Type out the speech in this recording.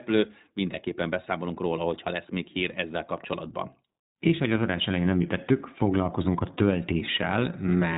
szereplő, mindenképpen beszámolunk róla, hogyha lesz még hír ezzel kapcsolatban. És hogy az adás elején említettük, foglalkozunk a töltéssel, mert